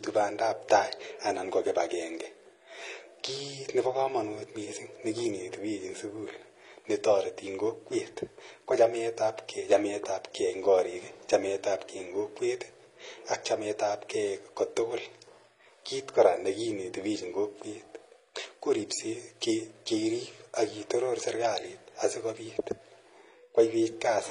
pandaptai anan ko kip agenge. Kiit nepa kamanut missing' ne kineti pich eng' sukul ne tareti piik eng' kokwet ko chametap gei, chametapgei eng' kariik i, chametap gei eng' kokwet ak chametapgei ko tugul. Kiit kora ne kineti piich eng' kokwet ko ripset, keriip ak kitoror serikalit si kopit koyaiwech kasit